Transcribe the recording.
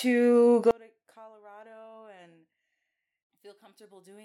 to go to Colorado and feel comfortable doing